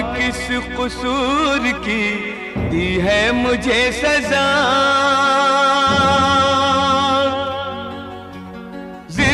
किस कसूर की दी है मुझे सजा